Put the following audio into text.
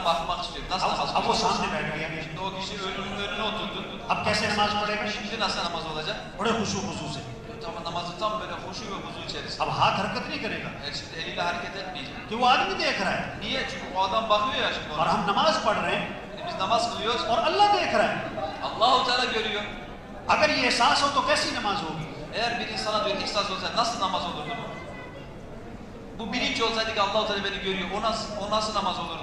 bakmak istiyorum. Nasıl namaz अब वो kılıyorsun? सामने बैठ गया Şimdi o kişi önünün önüne oturdu. अब कैसे नमाज पढ़ेगा Şimdi nasıl namaz olacak? बड़े खुशू खुशू से Tam namazı tam böyle hoşu ve huzu içerisinde. अब हाथ हरकत नहीं करेगा E şimdi eliyle hareket etmeyecek. Ki o आदमी देख रहा Niye? Çünkü o adam bakıyor ya şimdi और namaz हम नमाज e, biz namaz kılıyoruz. Or Allah देख रहा Allah Allahu Teala görüyor. अगर ये एहसास हो तो कैसी नमाज होगी Eğer bir insana diyor ihsas olsa nasıl namaz olurdu bu birinci olsaydık Allah u Teala beni görüyor. O nasıl, o nasıl namaz olurdu?